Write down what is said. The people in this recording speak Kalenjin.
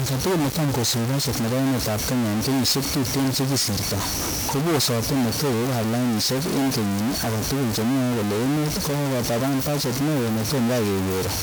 Agetugul netamkosibi bachet nebo emetab kenya en kenyisiek tuten che kisirto kobsote metoek ab lainisiek en kenyi agetugul chemwoe kole emet ko kotaban bachet neo netomkai kekere.